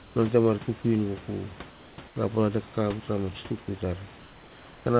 nonte te mar kukuin guku tra pota te kaka gaku tra mats tukui tar. Tana